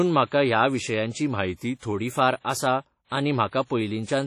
म्हाका ह्या विशयांची म्हायती थोडी फार आसा आनी म्हाका पयलींच्यान